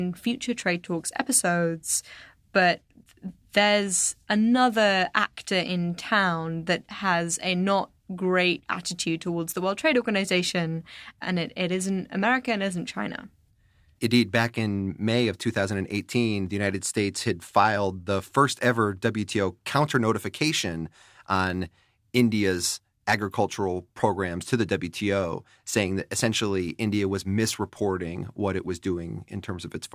in future trade talks episodes, but there's another actor in town that has a not great attitude towards the World Trade Organization, and it, it isn't America and isn't China. Indeed, back in May of 2018, the United States had filed the first ever WTO counter notification on India's agricultural programs to the WTO, saying that essentially India was misreporting what it was doing in terms of its